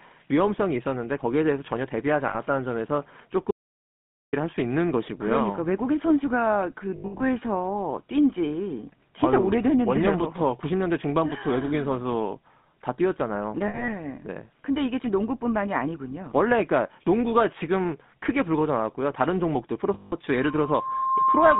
위험성이 있었는데 거기에 대해서 전혀 대비하지 않았다는 점에서 조금 제기를 할 수 있는 것이고요. 그러니까 외국인 선수가 그 농구에서 뛴지 진짜 아유, 오래됐는데요. 원년부터 90년대 중반부터 외국인 선수 다 뛰었잖아요. 네. 네. 근데 이게 지금 농구뿐만이 아니군요. 원래 그러니까 농구가 지금 크게 불거져 나왔고요. 다른 종목들 프로스포츠 예를 들어서